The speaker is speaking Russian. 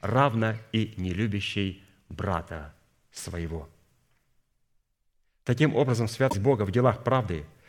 равно и не любящий брата своего». Таким образом, святость Бога в делах правды,